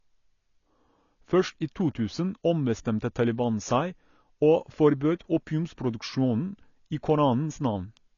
Først i 2000 ombestemte Taliban seg, og forbød opiumsproduksjonen i koranens navn.